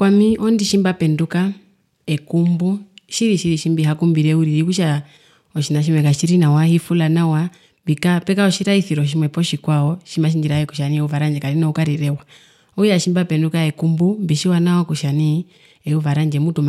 kwami oondi tji mbapenduka ekumbu tjiri tjiri tjimbi hakumbire okutja otjina tjimwe katjiri nawa hifula nawa mbi pekara otjiyarisiro tjimwe poo otjikwao tjima ndjiyarisire kutja nai eyuva randje karino kukarira ewa okutja tjimba penduka ekumbu mbitjiwa nawa kutja nai kutja eyuva randje mutu